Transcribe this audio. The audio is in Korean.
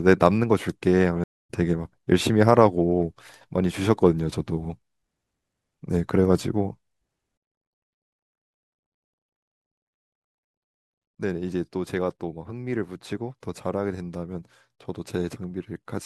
내 남는 거 줄게 하면서 되게 막 열심히 하라고 많이 주셨거든요, 저도. 네, 그래가지고 네, 네, 이제 또 제가 또 막 흥미를 붙이고 더 잘하게 된다면 저도 제 장비를